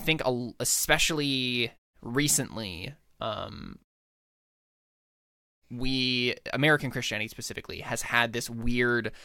think especially recently, um, we American Christianity specifically has had this weird